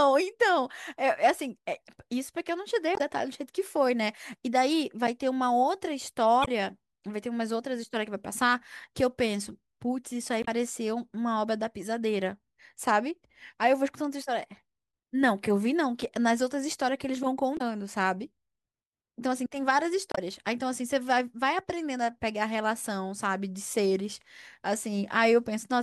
então, é, é assim, é- isso porque eu não te dei detalhe do jeito que foi, né? E daí vai ter uma outra história, vai ter umas outras histórias que vai passar, que eu penso, putz, isso aí pareceu uma obra da pisadeira, sabe? Aí eu vou escutando outra história. Não, que eu vi não, que nas outras histórias que eles vão contando, sabe? Então, assim, tem várias histórias. Aí, Então, assim, você vai, vai aprendendo a pegar a relação, sabe, de seres. Assim, aí eu penso, nossa,